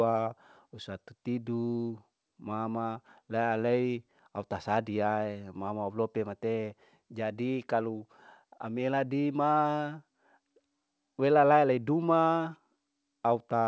usatutidu, mama lalei au tasadiae mama au blokir matei, jadi kalu amela dima, wela lalei duma, au ta